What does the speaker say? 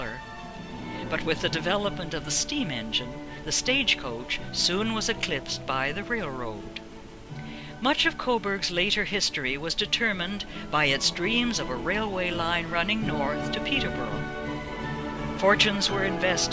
But with the development of the steam engine, the stagecoach soon was eclipsed by the railroad. Much of Cobourg's later history was determined by its dreams of a railway line running north to Peterborough. Fortunes were invested